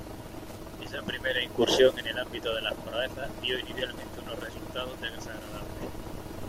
Esta primera incursión en el ámbito de las "proezas" dio inicialmente unos resultados desagradables.